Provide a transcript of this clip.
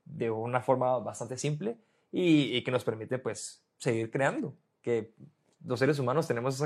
de una forma bastante simple y, que nos permite pues seguir creando, que los seres humanos tenemos esa